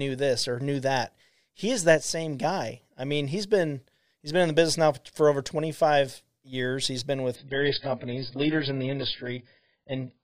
new this or new that. He is that same guy. I mean, he's been he's been in the business now for over 25 years. He's been with various companies, leaders in the industry, and